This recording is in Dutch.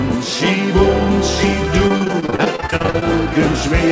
boensie, boensie, doe het telkens weer.